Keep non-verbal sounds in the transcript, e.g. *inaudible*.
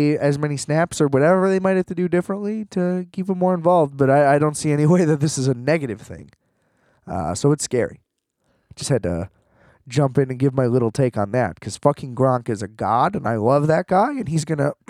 as many snaps or whatever they might have to do differently to keep him more involved. But I, I don't see any *laughs* way that this is a negative thing. Uh, so it's scary. Just had to jump in and give my little take on that because fucking Gronk is a god, and I love that guy, and he's gonna